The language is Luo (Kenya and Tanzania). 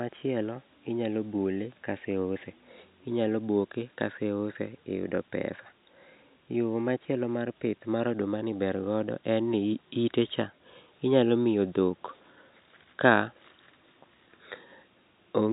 Machielo, inyalo bule kas iuse, inyalo boke kas iuse iyudo pesa. Yo machielo ma pith mar odumani ber godo en ni ite cha inyalo miyo dhok ka onge